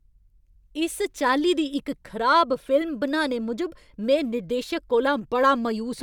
इस चाल्ली दी इक खराब फिल्म बनाने मूजब में निर्देशक कोला बड़ा मायूस